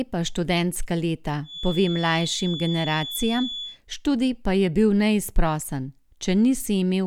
lepa študentska leta, pove mlajšim generacijam, študij pa je bil neizprosen: "če nisi imel